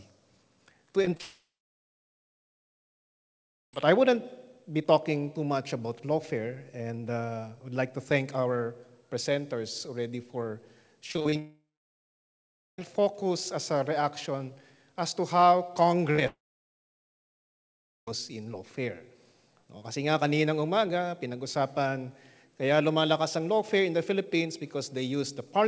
to entrench But I wouldn't be talking too much about lawfare, and uh, would like to thank our presenters already for showing focus as a reaction as to how Congress, used in lawfare. No? Kasi nga kaninang umaga, pinag-usapan kaya lumalakas ang lawfare in the Philippines because they use the